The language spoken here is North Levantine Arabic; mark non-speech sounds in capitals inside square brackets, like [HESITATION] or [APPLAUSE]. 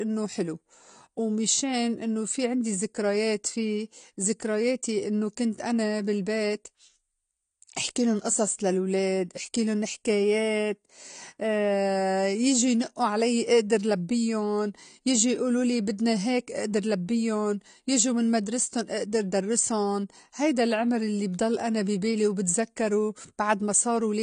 إنّو حلو ومشان إنّو في عندي زكريات في زكرياتي إنّو كنت أنا بالبيت [NOISE] إحكيلن إصص للولاد إحكيلن حكايات، [HESITATION] يجوا ينئّو عليّ إئدر لبيُّن، يجو يئولولي بدنا هيك إئدر لبّين، يجو من مدرِستون إئدر درّسُن، هيدا العمر الّي بضل أنا بي بالي وبتزكّرو بعد ما صارو